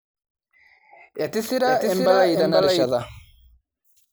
Etisira Embalai tenarishata